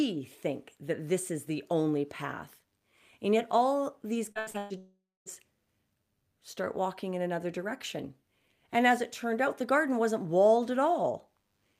think that this is the only path. And yet, all these guys had to was start walking in another direction and as it turned out, the garden wasn't walled at all.